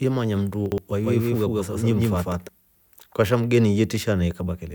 Yemanya mndu wayo ye fuga kwa sababu yemfata kasha mgeni ye tisha na ikaba kelele.